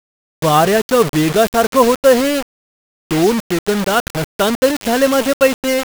वाऱ्याच्या वेगासारखं होतं हे. दोन सेकंदात हस्तांतरित झाले माझे पैसे.